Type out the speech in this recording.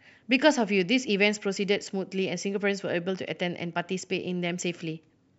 because of you these events proceeded smoothly and Singaporeans were able to attend and participate in them safely